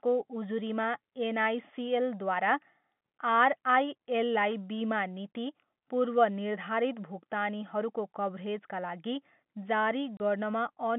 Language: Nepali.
उजुरीमा एनआइसिएलद्वारा आरआइएललाई बिमा नीति, पूर्वनिर्धारित भुक्तानीहरूको कभरेजका लागि जारी गर्नमा